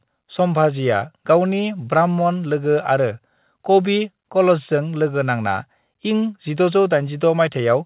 संभाजीया गावनि ब्राह्मण लोगो आरो कवि कलशजों लोगो नांना इं 1686 माइथायाव